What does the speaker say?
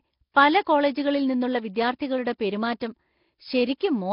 പല കോളേജുകളിൽ നിന്നുള്ള വിദ്യാർത്ഥികളുടെ പെരുമാറ്റം ശരിക്കും